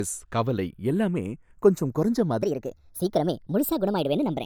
கவலை எல்லாமே கொஞ்சம் குறஞ்ச மாதிரி இருக்கு, சீக்கிரமே முழுசா குணமாயிடுவேன்னு நம்பறேன்.